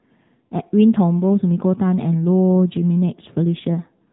Edwin Thumboo Sumiko Tan and Low Jimenez Felicia